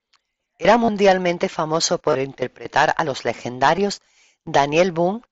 Era mundialmente famoso por interpretar a los legendarios Daniel Boone